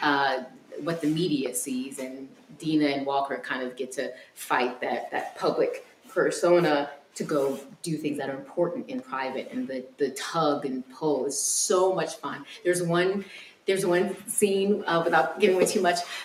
uh, what the media sees, and Dina and Walker kind of get to fight that, that public persona to go do things that are important in private and the, the tug and pull is so much fun. There's one there's one scene, uh, without giving away too much,